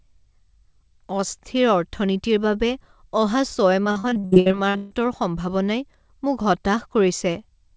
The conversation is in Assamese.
অস্থিৰ অৰ্থনীতিৰ বাবে অহা ছয় মাহত বিয়েৰ মাৰ্কেটৰ সম্ভাৱনাই মোক হতাশ কৰিছে।